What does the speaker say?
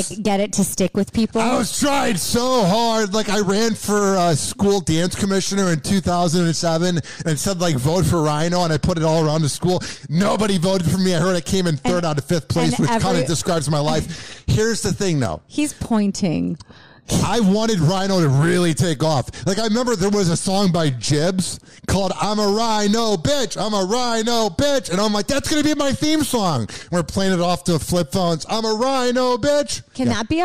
get it to stick with people. I was trying so hard. Like I ran for a uh, school dance commissioner in 2007 and said like vote for Rhino, and I put it all around the school. Nobody voted for me. I heard I came in third and, out of fifth place, which every- kind of describes my life. Here's the thing, though. He's pointing. I wanted Rhino to really take off. Like I remember there was a song by Jibs called "I'm a Rhino Bitch," "I'm a Rhino Bitch," and I'm like, that's gonna be my theme song. And we're playing it off to flip phones. I'm a Rhino Bitch. Can yeah. that be